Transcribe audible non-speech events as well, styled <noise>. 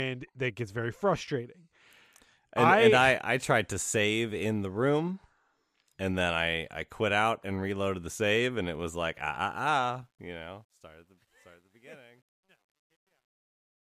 And that gets very frustrating. And I, and I, I tried to save in the room, and then I, I quit out and reloaded the save, and it was like ah ah ah, you know, start at the start at the beginning. <laughs> no, you can't. Yeah, it's like what are you